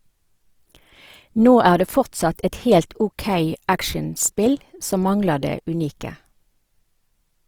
Nå er det fortsatt et helt ok actionspill, som mangler det unike.